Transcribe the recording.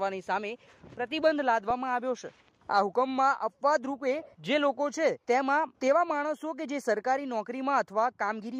કરવાની સામે પ્રતિબંધ લાદવામાં આવ્યો છે આ હુકમમાં અપવાદ રૂપે જે લોકો છે તેમાં તેવા માણસો કે જે સરકારી નોકરીમાં અથવા કામગીરીમાં